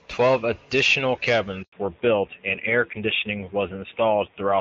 Twelve additional cabins were built, and air conditioning was installed throughout